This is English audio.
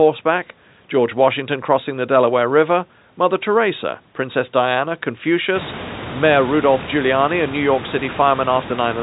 horseback, George Washington crossing the Delaware River, Mother Teresa, Princess Diana, Confucius, Mayor Rudolph Giuliani, a New York City fireman after 9